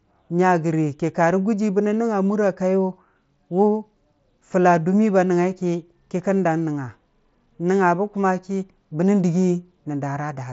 nya gɨrii kə karə gujii bənən nəngnga mura kaiyʊ wʊ fəlla dumii ba nəngnge ki kən dan nəngnga, nəngnga bə kʊma ki bənən dɨgii nən darata.